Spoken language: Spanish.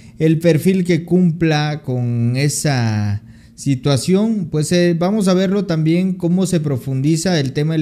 el perfil que cumpla con esa situación, pues eh, vamos a verlo también cómo se profundiza el tema